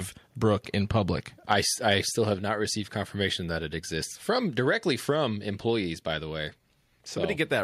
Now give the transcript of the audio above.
Brooke, in public? I, I still have not received confirmation that it exists from directly from employees, by the way. So. Somebody get that